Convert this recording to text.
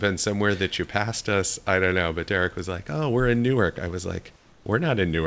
been somewhere that you passed us. I don't know. But Derek was like, oh, we're in Newark. I was like, we're not in